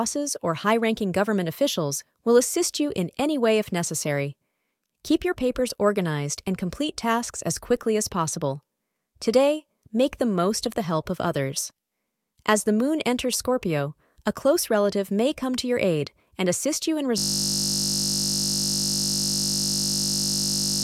bosses or high ranking government officials will assist you in any way if necessary. Keep your papers organized and complete tasks as quickly as possible. Today, make the most of the help of others. As the moon enters Scorpio, a close relative may come to your aid and assist you in